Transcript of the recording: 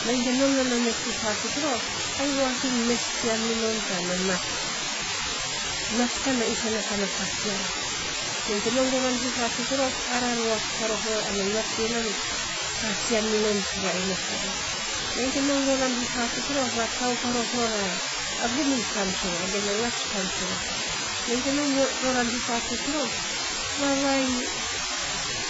Nainy te nom non a mes fifatsuts rof, ai ruak iny mes tsian minon tana nat. Nat kan a isen na ka na katsian. Nainy te nom roran fifatsuts rof, ara ruak faarof ror ana nat ti ya nan kaa tsian minon tsura inafuan. Nainy te nom rora fifatsuts rof, ra tau faarof ror gum iny fan tsura, ge na ngats fan tsura. Nainy te nom roran fifatsuts rof, vavainy